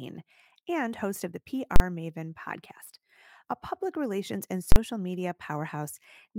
Maine and host of the PR Maven podcast. A public relations and social media powerhouse,